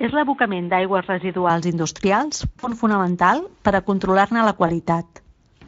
És l'abocament d'aigües residuals industrials punt fonamental per a controlar-ne la qualitat.